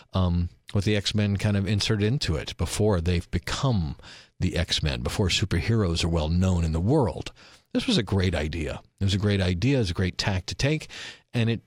um, with the X Men kind of inserted into it before they've become the X Men, before superheroes are well known in the world. This was a great idea. It was a great idea. It was a great tack to take. And it,